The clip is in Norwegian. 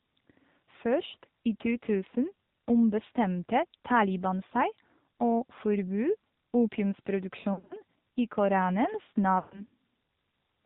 Først i 2000 ombestemte Taliban seg, og forbød opiumsproduksjonen i koranens navn.